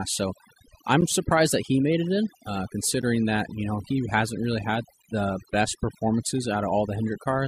So I'm surprised that he made it in, uh, considering that you know he hasn't really had the best performances out of all the Hendrick cars.